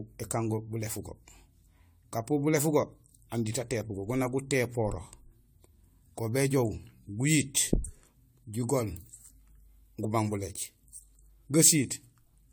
ékango bulééf go. Gapú bulééf go, aan diit étééb bo, go nak gutéporo. Go béjoow: uyiit, jigool, nabang bulééc; gasiit